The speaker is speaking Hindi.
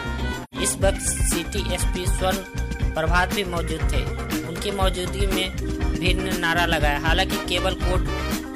लगाया इस वक्त सिटी एसपी स्वर्ण प्रभात भी मौजूद थे उनकी मौजूदगी में भीड़ ने नारा लगाया हालांकि केबल कोर्ट